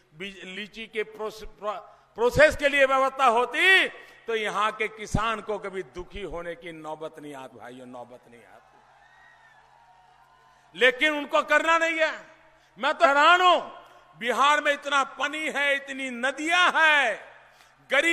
लीची के प्रोसेस के लिए व्यवस्था होती तो यहाँ के किसान को कभी दुखी होने की नौबत नहीं आती भाइयों नौबत नहीं आती लेकिन उनको करना नहीं है मैं तो हैरान हूं बिहार में इतना पानी है इतनी नदियां हैं गरीब